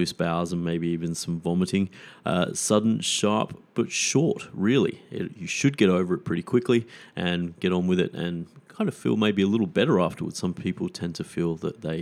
loose bowels and maybe even some vomiting. Uh, sudden, sharp, but short, really. It, you should get over it pretty quickly and get on with it and kind of feel maybe a little better afterwards. Some people tend to feel that they